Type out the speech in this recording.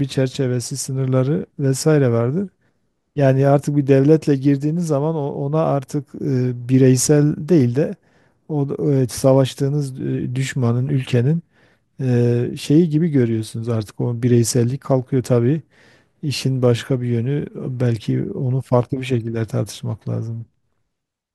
bir çerçevesi sınırları vesaire vardır. Yani artık bir devletle girdiğiniz zaman o- ona artık e, bireysel değil de o e, savaştığınız e, düşmanın ülkenin e, şeyi gibi görüyorsunuz artık o bireysellik kalkıyor tabii. İşin başka bir yönü belki onu farklı bir şekilde tartışmak lazım.